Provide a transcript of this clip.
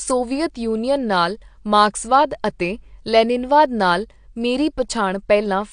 Soviet Union ਨਾਲ, ਮਾਰਕਸਵਾਦ ਅਤੇ ਲੈਨਿਨਵਾਦ ਨਾਲ, ਮੇਰੀ ਪਛਾਣ ਪਹਿਲਾਂ